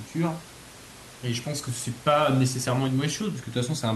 l'agriculture. Et je pense que c'est pas nécessairement une mauvaise chose, parce que de toute façon, c'est un